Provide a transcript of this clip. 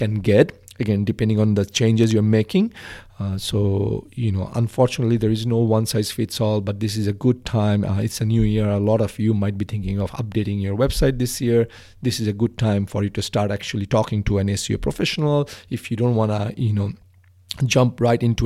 can get again depending on the changes you're making uh, so you know unfortunately there is no one size fits all but this is a good time uh, it's a new year a lot of you might be thinking of updating your website this year this is a good time for you to start actually talking to an seo professional if you don't want to you know jump right into